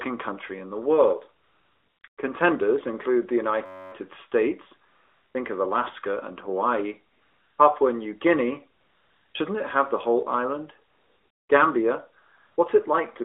looking country in the world? Contenders include the United States, think of Alaska and Hawaii, Papua New Guinea, shouldn't it have the whole island? Gambia, what's it like to